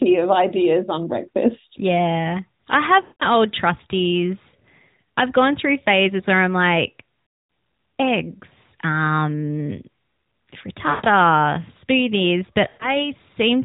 of ideas on breakfast. Yeah. I have old trustees. I've gone through phases where I'm like, eggs, um, frittata, smoothies, but seem